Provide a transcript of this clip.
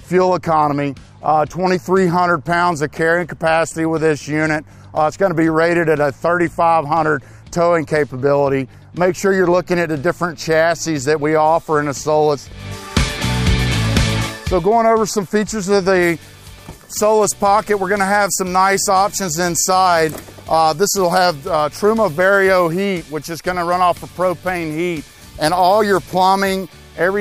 fuel economy, uh, 2,300 pounds of carrying capacity with this unit. Uh, it's gonna be rated at a 3,500 towing capability. Make sure you're looking at the different chassis that we offer in the Solis. So going over some features of the Solis Pocket, we're gonna have some nice options inside. Uh, this will have uh, Truma Vario heat, which is gonna run off of propane heat, and all your plumbing